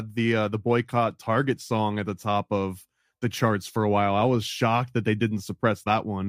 the uh, the boycott Target song at the top of the charts for a while. I was shocked that they didn't suppress that one,